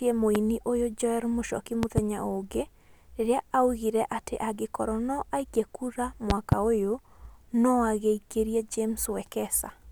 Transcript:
mũini ũyũ Joel Muchoki mũthenya ũngi rĩrĩa augire atĩ angĩkorwo no aikie kura mwaka ũyũ, noagĩikĩirie James Wekesa